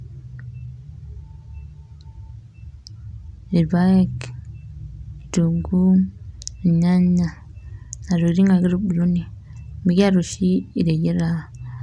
irpaek ,kitunkuu ,irnyanya ,nena tokiting ake eitubuluni mikiata oshi ireyiata